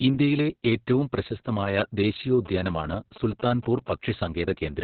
ഇന്ത്യയിലെ ഏറ്റവും പ്രശസ്തമായ ദേശീയോദ്യാനമാണ് സുൽത്താൻപൂർ പക്ഷിസങ്കേത കേന്ദ്രം.